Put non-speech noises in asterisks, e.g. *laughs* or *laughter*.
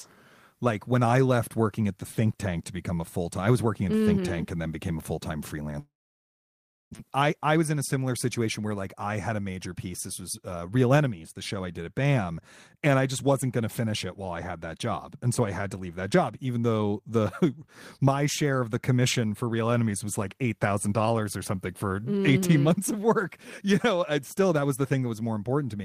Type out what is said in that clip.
like when I left working at the think tank to become a full time, I was working at a mm-hmm. think tank and then became a full time freelancer. I, I was in a similar situation where like I had a major piece. This was uh, Real Enemies, the show I did at BAM. And I just wasn't going to finish it while I had that job. And so I had to leave that job, even though the *laughs* my share of the commission for Real Enemies was like $8,000 or something for mm-hmm. 18 months of work. *laughs* You know, i still, that was the thing that was more important to me.